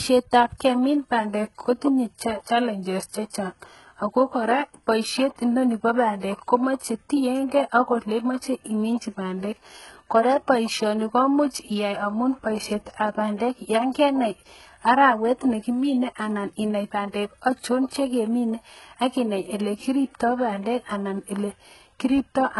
Boishietab kemin bandek kotindoi challenges chechang ako kora boishiet inoni bo bandek komoche oletiengei ak oleimoche iminyii bandek. Kora boishonii komuch iyaai temisietab bandek yon kenai arawet nekimine anan inai bandek achon chekemine. Ak inai elemindoi bandek, anan elekiriptoo